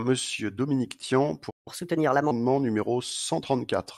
Monsieur Dominique Tian, pour soutenir l’amendement numéro cent trente-quatre.